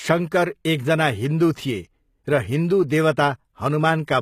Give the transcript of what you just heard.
शङ्कर एकजना हिन्दु थिए र हिन्दु देवता हनुमानका